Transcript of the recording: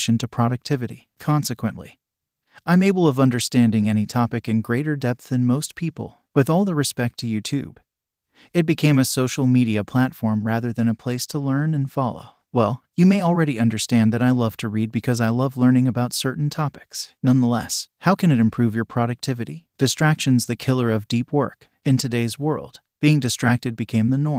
to productivity. Consequently, I'm able of understanding any topic in greater depth than most people. With all the respect to YouTube, it became a social media platform rather than a place to learn and follow. Well, you may already understand that I love to read because I love learning about certain topics. Nonetheless, how can it improve your productivity? Distraction's the killer of deep work. In today's world, being distracted became the norm.